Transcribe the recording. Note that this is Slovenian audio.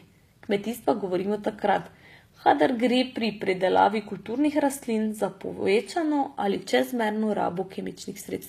kmetijstva govorimo takrat, kadar gre pri pridelavi kulturnih rastlin za povečano ali čezmerno rabo kemičnih sredstev.